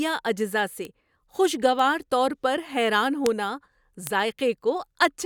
اجزا سے خوشگوار طور پر حیران ہونا ذائقے کو اچھا